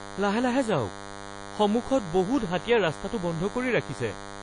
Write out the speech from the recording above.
লাহে লাহে যাওক। সন্মুখত বহুত হাতীয়ে ৰাস্তাটো বন্ধ কৰি ৰাখিছে।